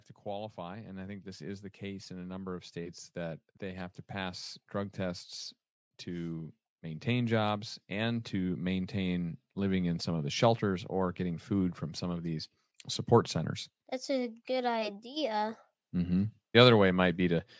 to qualify, and I think this is the case in a number of states that they have to pass drug tests to maintain jobs and to maintain living in some of the shelters or getting food from some of these support centers. That's a good idea. Mm-hmm. The other way might be to